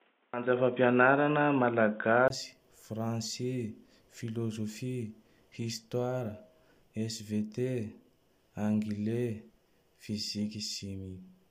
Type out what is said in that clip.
Fampianarana: Malagasy, Franse, Filôzôfy, Histoara, SVT, Anglais, Fiziky Simy.